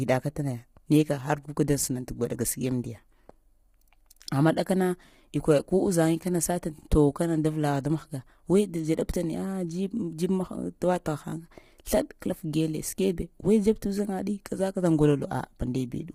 ndiɗaka'tana neka har guka da sən't gwaɗa gaskiya amdiya. Amma ɗakana ikwa ko uzaŋe kana sata't to kəna da vlagha da mahga wee da dzaɗab'ta ahh dzib'dzib məgh'tawat'gha həŋ sləɗ kəlaf gyele səkebe wee dzob't uzaŋaɗi kaza-kaza goldo a'a man'ndaya-beɗu